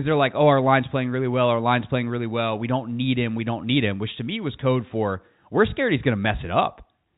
they're like, oh, our line's playing really well. Our line's playing really well. We don't need him. We don't need him, which to me was code for we're scared he's going to mess it up.